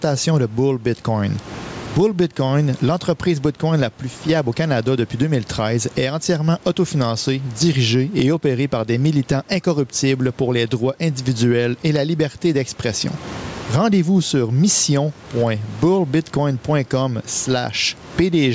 présentation de Bull Bitcoin. Bull Bitcoin, l'entreprise Bitcoin la plus fiable au Canada depuis 2013, est entièrement autofinancée, dirigée et opérée par des militants incorruptibles pour les droits individuels et la liberté d'expression. Rendez-vous sur mission.bullbitcoin.com slash PDG